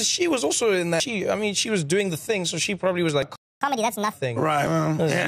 she was also in that. she I mean she was doing the thing, so she probably was like oh, comedy comedy, that's nothing. Right. Well, that's, yeah,